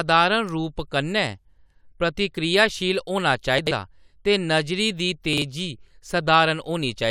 सधारण रूप कन्नै प्रतिक्रियाशील होना चाहिदा, ते नजरी दी तेजी सधारण होनी